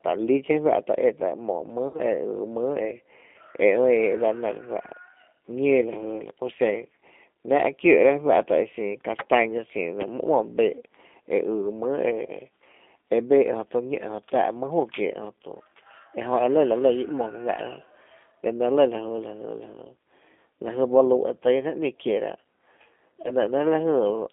liche fá’ta´e tá’ mýyý e mýyý e ÿ’ eé’ dsa re nɇ re fáá’ra, ñóo la jy e jnáá’ kió’rá’ e xin castaña xin dse mó’ my ‘mo bee’ e yy mý e bee’ jö tö ñó’ jö tⱥⱥ’ my jü kiee’ ejö e lɇ e la lɇ i ‘mo re fáá’ra jö e nɇ lɇ la jy la jy bolüü’ e tyy jnáá’ e kieraá’, enɇ ‘nɇɇ’ lajy